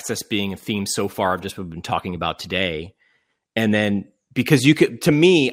access being a theme so far of just what we've been talking about today, and then because you could to me,